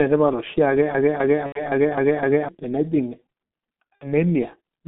enetipat oshiake tenejing' anemia